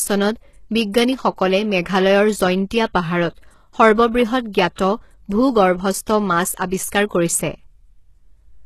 চনত, বিজ্ঞানীসকলে মেঘালয়ৰ জৈন্তিয়া পাহাৰত সৰ্ববৃহৎ জ্ঞাত ভূগৰ্ভস্থ মাছ আৱিষ্কাৰ কৰিছে।